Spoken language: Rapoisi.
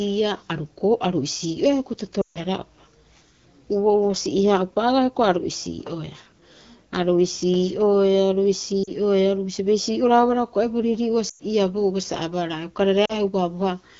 aru koo aru sisii'oea hioko'i totore- hara'upa. Hioko'i uo'uosi'i- haraupa agaa hioko'i aru isii'oea. Aru isii'oea, aru isii'oea, aru bisoba isii'oraauba roga'a kuu'ai boriirii'ua si'iabouba sa abaraa, are ukareraea heuaboha